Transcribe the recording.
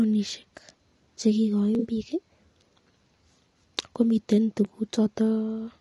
lonishek chekikoin bik ko miten tukuk choton